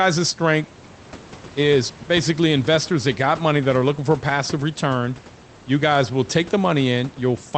guys' strength is basically investors that got money that are looking for passive return. You guys will take the money in, you'll